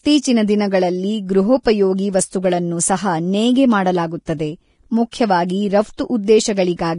ಇತ್ತೀಚಿನ ದಿನಗಳಲ್ಲಿ, ಗೃಹೋಪಯೋಗಿ ವಸ್ತುಗಳನ್ನು ಸಹ ನೇಯ್ಗೆ ಮಾಡಲಾಗುತ್ತದೆ; ಮುಖ್ಯವಾಗಿ ರಫ್ತು ಉದ್ದೇಶಗಳಿಗಾಗಿ.